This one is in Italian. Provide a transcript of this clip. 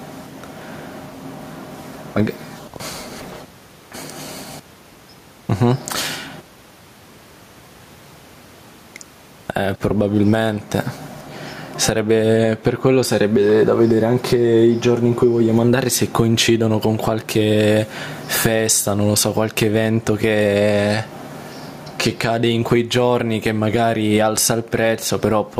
Mag- Mhm. Eh, probabilmente. Sarebbe, per quello sarebbe da vedere anche i giorni in cui vogliamo andare se coincidono con qualche festa, non lo so, qualche evento che, che cade in quei giorni che magari alza il prezzo, però può